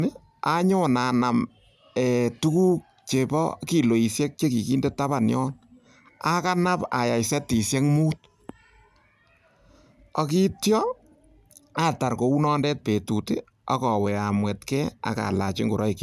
anyon anam tuugk chebo kiloishek che kiginde taban yon akanab ayai setishek mut ak kityo atar kounondet betut ak awe amwetge ak alach ngoroik